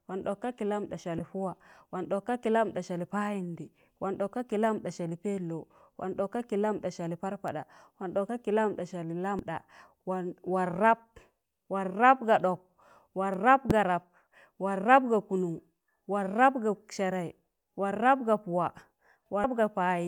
wọn ɗọk ka kị lamɗa salị pụwa. wọn ɗọk ka kị lamɗa salị payịndị. wọn ɗọk ka kị lamɗa salị pẹlọu. wọn ɗọk ka kị lamɗa salị parpaɗa. wọn ɗọk ka kị lamɗa salị lamɗa. wọn rap. wọn rap ga ɗọk. wọn rap ga rap. wọn rap ga kụụnụn. wọn rap ga sẹẹrẹị. wọn rap ga pụwa. wọn rap ga payịndị.